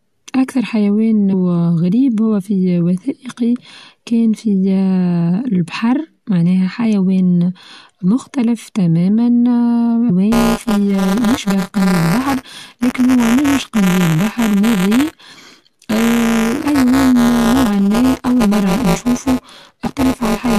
أكثر حيوان شفته غريب هو في وثائقي كان في البحر معناها حيوان مختلف تماما الوانه فيه يشبه القنديل البحر لكن هو ماهوش قنديل بحر مضيء آآ حيوان نوعا أول مرة نشوفه مختلف عن